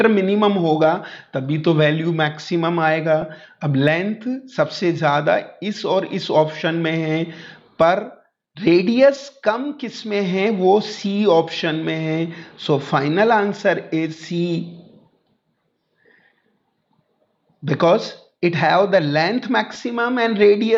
minimum होगा तभी तो वैल्यू मैक्सिमम आएगा अब लेंथ सबसे ज़्यादा इस और इस ऑप्शन में है पर रेडियस कम किस में है वो सी ऑप्शन में है so final answer is C because it have the length maximum and radius